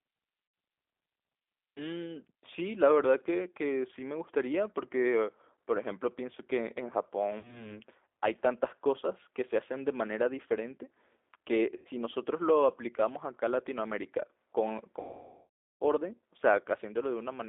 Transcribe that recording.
Mm, sí, la verdad que, que sí me gustaría porque, por ejemplo, pienso que en Japón hay tantas cosas que se hacen de manera diferente que si nosotros lo aplicamos acá a Latinoamérica con, con orden, o sea, haciéndolo de una